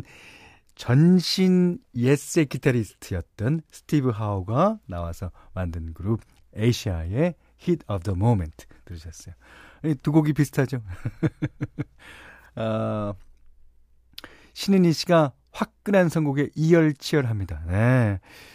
전신 Yes의 기타리스트였던 스티브 하우가 나와서 만든 그룹 에이시아의 Hit of the Moment 들으셨어요. 두 곡이 비슷하죠? 어, 신은희 씨가 화끈한 선곡에 이열치열합니다. 네.